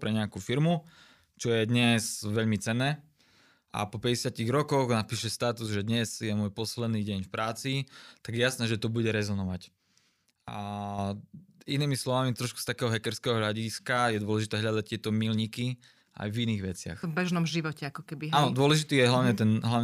pre nejakú firmu, čo je dnes veľmi cenné, a po 50 rokoch napíše status, že dnes je môj posledný deň v práci, tak jasné, že to bude rezonovať. A inými slovami, trošku z takého hackerského hľadiska je dôležité hľadať tieto milníky aj v iných veciach. V bežnom živote ako keby. Áno, dôležitý je hlavne mhm. ten, hlavne